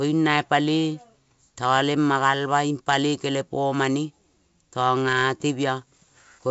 Koiung nae paloi talema galma ing paloi. Kelepomane tong ate bia